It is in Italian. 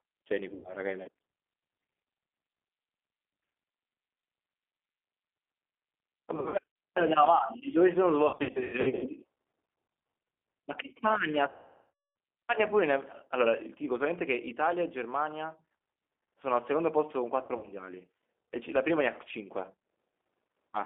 Cioè, Nicola, raga, hai letto. Vabbè, ormai andiamo avanti. Dove si sono svolti i gio- i giochi? Ma che Spagna? Spagna pure ne ha- Allora, ti dico solamente che Italia e Germania Sono al secondo posto con 4 mondiali. E ci- la prima ne ha 5.